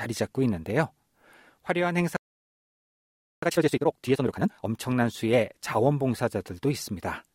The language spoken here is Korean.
자리 잡고 있는데요. 화려한 행사가 치러질 수 있도록 뒤에서 노력하는 엄청난 수의 자원봉사자들도 있습니다.